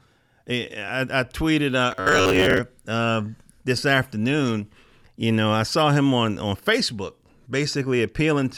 I, I tweeted uh, earlier uh, this afternoon. You know, I saw him on on Facebook, basically appealing